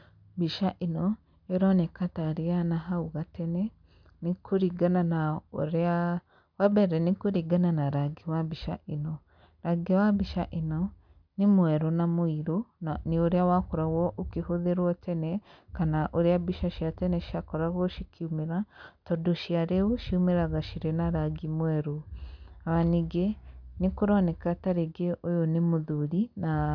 Mbica ĩno, ĩroneka tarĩ ya nahau gatene, nĩ kũringana na ũrĩa, wambere nĩ kũringa na rangi wa mbica ĩno, rangi wa mbica ĩno nĩ mwerũ na mũirũ, na nĩ ũríĩ wakoragwo ũkĩhũthĩrwo tene, kana ũrĩa mbica cia tene ciakoragwo cikiumĩra, tondũ cia rĩu ciumĩraga cirĩ na rangi mwerũ. Ona ningĩ nĩ kũroneka ta rĩngĩ ũyũ nĩ mũthuri na